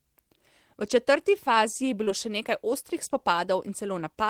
V četrti fazi je bilo še nekaj ostrih spopadov in celo napad